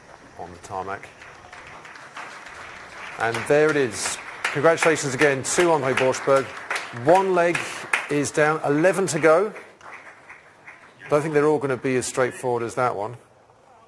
on the tarmac. And there it is. Congratulations again to Andre Borschberg. One leg is down, 11 to go. Don't think they're all going to be as straightforward as that one.